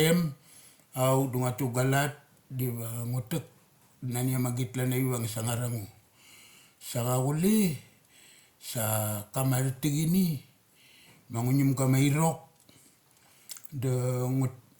kurem auk da ngua tu gua lat diva ngua tek nani amagit klan avik diva nga thi sungar ango. Sa cha chule sa kama atah tekini ma ngu ngim gamairok da nguata